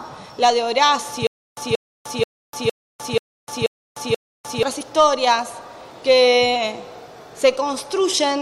la de Horacio. otras historias que se construyen